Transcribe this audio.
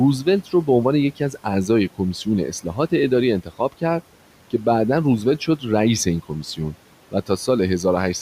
روزولت رو به عنوان یکی از اعضای کمیسیون اصلاحات اداری انتخاب کرد که بعدا روزولت شد رئیس این کمیسیون و تا سال